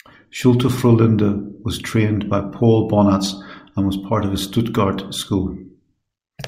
Schulte-Frohlinde was trained by Paul Bonatz and was part of his Stuttgart school.